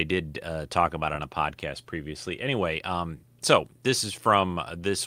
did uh, talk about on a podcast previously. Anyway, um, so this is from uh, this